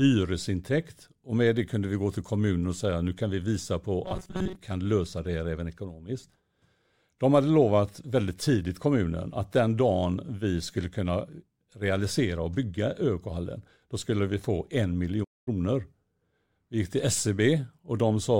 hyresintäkt och med det kunde vi gå till kommunen och säga nu kan vi visa på att vi kan lösa det här även ekonomiskt. De hade lovat väldigt tidigt kommunen att den dagen vi skulle kunna realisera och bygga ÖK-hallen, då skulle vi få en miljon kronor. Vi gick till SCB e och de sa,